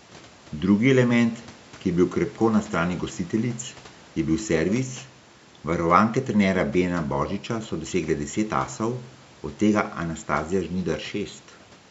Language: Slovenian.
Drugi element, ki je bil krepko na strani gostiteljic, je bil servis, varovanke trenerja Bena božiča so dosegle deset asov, od tega Anastazija Žnidar šest.